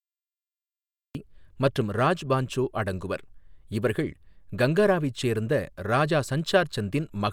மற்றும் ராஜ் பான்சோ அடங்குவர், இவர்கள் கங்காராவைச் சேர்ந்த ராஜா சன்சார் சந்தின்